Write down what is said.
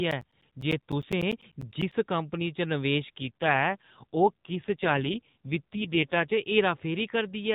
ऐ जे तुसें जिस कंपनी च नवेश कीता ऐ, ओह् किस चाल्ली वित्ती डेटा च हेराफेरी करदी